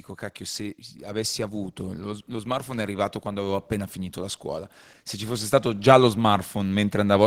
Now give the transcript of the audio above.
dico, cacchio, se avessi avuto, lo, lo, smartphone è arrivato quando avevo appena finito la scuola, se ci fosse stato già lo smartphone mentre andavo a